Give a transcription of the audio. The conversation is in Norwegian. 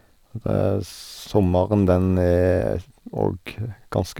og det Sommeren den er òg ganske